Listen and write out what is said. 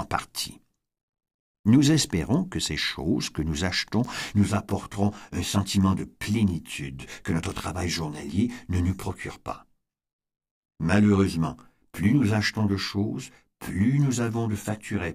partie. Nous espérons que ces choses que nous achetons nous apporteront un sentiment de plénitude que notre travail journalier ne nous procure pas. Malheureusement, plus nous achetons de choses, plus nous avons de factures à